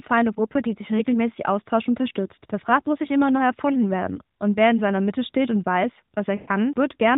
feine Gruppe, die sich regelmäßig austauscht, unterstützt. Das Rad muss sich immer neu erfunden werden. Und wer in seiner Mitte steht und weiß, was er kann, wird gern